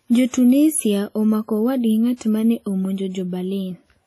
Jo-Tunisia omako owadgi ng'at ma ne omonjo jo Berlin